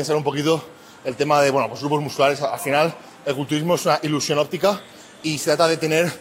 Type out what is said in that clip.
un poquito el tema de, bueno, pues grupos musculares. Al final, el culturismo es una ilusión óptica y se trata de tener